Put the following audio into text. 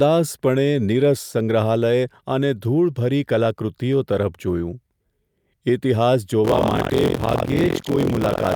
ઉદાસપણે નીરસ સંગ્રહાલય અને ધૂળભરી કલાકૃતિઓ તરફ જોયું. ઈતિહાસ જોવા માટે ભાગ્યે જ કોઈ મુલાકાતીઓ